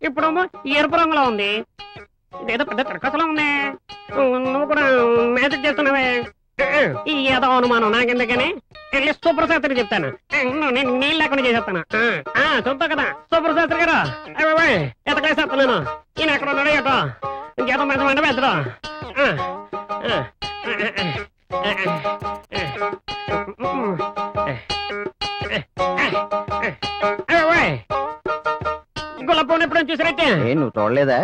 ఇప్పుడేమో ఎరుపు రంగులో ఉంది ఇదేదో పెద్ద తరకసలో ఉంది నువ్వు కూడా మ్యాజిక్ చేస్తున్నావే ఈ ఏదో అనుమానం నాకెందుకని సూపర్ శాస్త్రి చెప్తాను నేను నీళ్ళు లేకుండా చేసేస్తాను చెప్తా కదా శాస్త్రి గారు బాబాయ్ నేను ఈయన ఎక్కడ ఉన్నాడు ఎటో ఇంకేదో మెదమంటే పెద్దరా గులాబ్ పౌన్ ఎప్పుడైనా చూసారైతే నువ్వు చూడలేదా